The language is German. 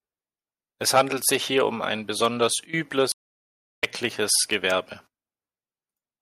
Es handelt sich hier um ein besonders übles schreckliches Gewerbe.